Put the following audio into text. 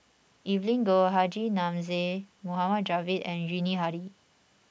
Evelyn Goh Haji Namazie Mohd Javad and Yuni Hadi